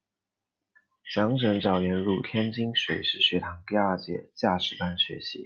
蒋拯早年入天津水师学堂第二届驾驶班学习